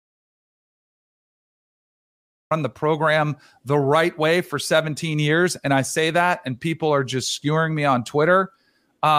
run the program the right way for 17 years. And I say that, and people are just skewering me on Twitter